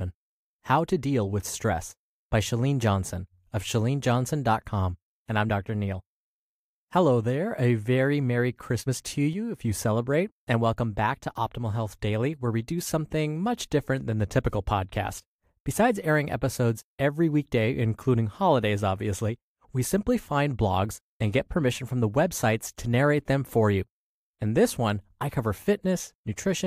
How to Deal with Stress by Chalene Johnson of ChaleneJohnson.com. And I'm Dr. Neal. Hello there. A very Merry Christmas to you if you celebrate, and welcome back to Optimal Health Daily, where we do something much different than the typical podcast. Besides airing episodes every weekday, including holidays, obviously, we simply find blogs and get permission from the websites to narrate them for you. In this one, I cover fitness, nutrition,